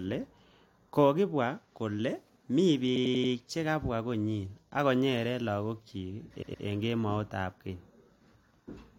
kole kokimwa kole mi bik chekibwa konyi akonyere lakok chik eng kembout ab kwen.